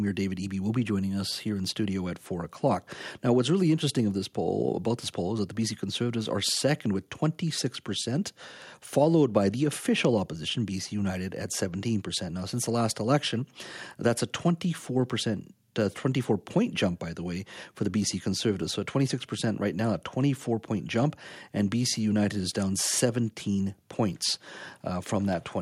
David Eby will be joining us here in studio at 4 o'clock. Now, what's really interesting of this poll about this poll is that the BC Conservatives are second with 26%, followed by the official opposition, BC United, at 17%. Now, since the last election, that's a 24% a uh, 24 point jump, by the way, for the BC Conservatives. So 26% right now, a 24 point jump, and BC United is down 17 points uh, from that